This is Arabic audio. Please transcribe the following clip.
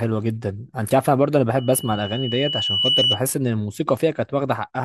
حلوه جدا انت عارفه انا برضه انا بحب اسمع الاغاني ديت عشان خاطر بحس ان الموسيقى فيها كانت واخده حقها